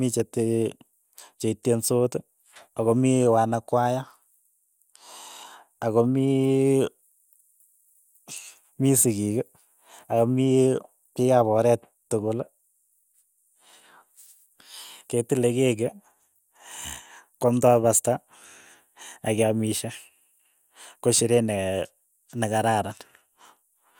mi chetee chetyensoot, akomii wanakwaya, ako mii, mii sikiik, ako mii piik ap oret tukul, ketilei keki, kwamptai pasta. akeamishe, keshere ne nekararan,